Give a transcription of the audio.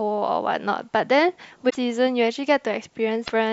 cold or what not but then season you actually get to experience different